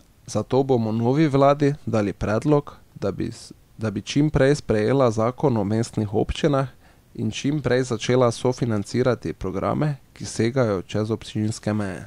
Zato bomo novi vladi dali predlog, da bi čim prej sprejela zakon o mestnih občinah in čim prej začela sofinancirati programe, ki segajo čez občinske meje.